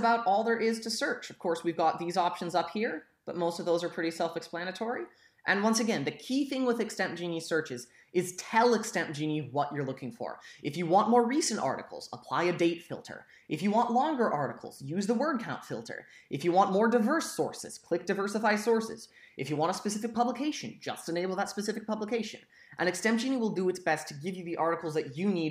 about all there is to search. Of course, we've got these options up here, but most of those are pretty self explanatory. And once again, the key thing with Extemp Genie searches is tell Extemp Genie what you're looking for. If you want more recent articles, apply a date filter. If you want longer articles, use the word count filter. If you want more diverse sources, click diversify sources. If you want a specific publication, just enable that specific publication. And Extemp Genie will do its best to give you the articles that you need